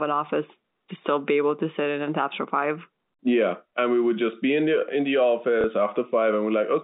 an office to still be able to sit in and tap for five. Yeah. And we would just be in the in the office after five and we're like,